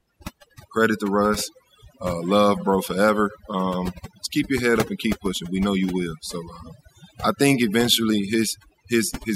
credit to Russ. Uh, love, bro, forever. Um, keep your head up and keep pushing. We know you will. So uh, I think eventually his his his